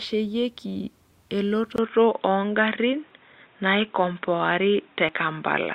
Eitasheyieki elototo oongarin naikompoari te Kampala.